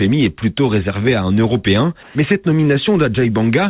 FMI est plutôt réservée à un Européen. Mais cette nomination d'Ajay Banga